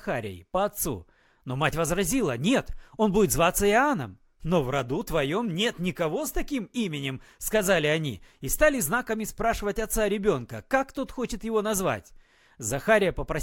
Захарией, по отцу. Но мать возразила, нет, он будет зваться Иоанном. «Но в роду твоем нет никого с таким именем», — сказали они, и стали знаками спрашивать отца ребенка, как тот хочет его назвать. Захария, попросив